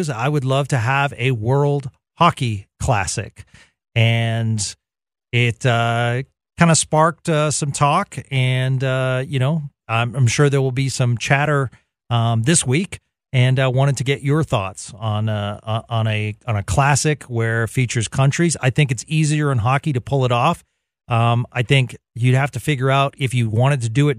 I would love to have a World Hockey Classic. And it uh, kind of sparked uh, some talk. And, uh, you know, I'm, I'm, sure there will be some chatter um, this week. And I wanted to get your thoughts on uh, on a on a classic where features countries. I think it's easier in hockey to pull it off um, I think you'd have to figure out if you wanted to do it